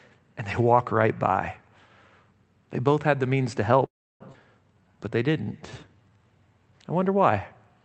and they walk right by. They both had the means to help, but they didn't. I wonder why.